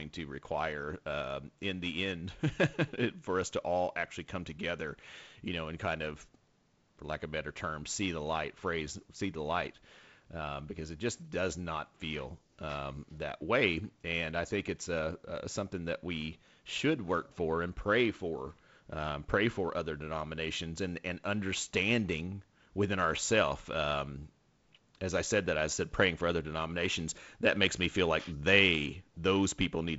to require, um, in the end, for us to all actually come together, you know, and kind of, for lack of a better term, see the light phrase, see the light, um, because it just does not feel um, that way. And I think it's uh, uh, something that we should work for and pray for, um, pray for other denominations and, and understanding within ourselves. Um, as I said that, I said praying for other denominations. That makes me feel like they, those people, need